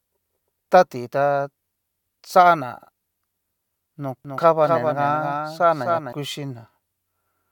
tatí ta xana no kana nigan xana na kuchína,